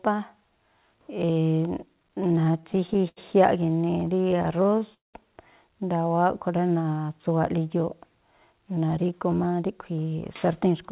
na̱tsijijiaꞌ gi̱nii rí arrós, ndawáá a̱ꞌkhui̱ rá, na̱tsuwa̱a̱ꞌla iyooꞌ, na̱rigu má ríꞌkhui̱ sartíi̱n xkui̱